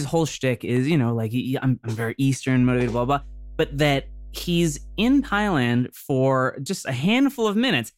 whole shtick is you know like he, I'm, I'm very Eastern motivated, blah blah but that he's in Thailand for just a handful of minutes.